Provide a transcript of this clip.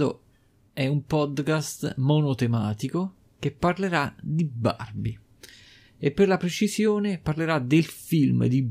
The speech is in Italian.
è un podcast monotematico che parlerà di Barbie. E per la precisione parlerà del film di